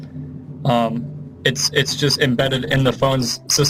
Um, it's it's just embedded in the phone's system.